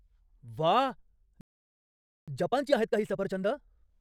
वा! जपानची आहेत का ही सफरचंदं?